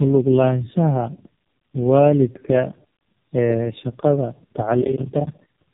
lug lahaanshaha waalidka ee shaqada tacliinta